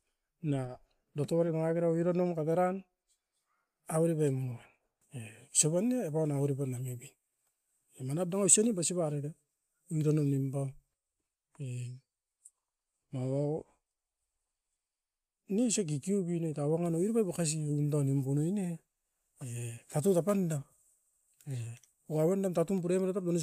Na datuari nangakera oiran num kaperan, avere penumon e isop an ne apaun avere pan a muipi. E manap da musuni busibarait te, oironum nimpa e mauau nuisu kikiubi ne tauangan oiriba bukasi nuindo nimpuinoin e katuta pandam. E oka pondem tatum purae marutap mani